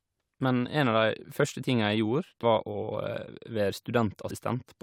Men en av de første tinga jeg gjorde, var å være studentassistent